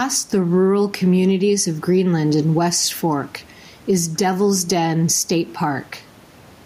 Past the rural communities of Greenland and West Fork is Devil's Den State Park.